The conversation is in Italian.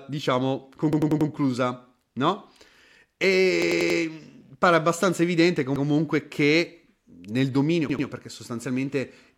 diciamo, conclusa, no? E pare abbastanza evidente comunque che nel dominio, perché sostanzialmente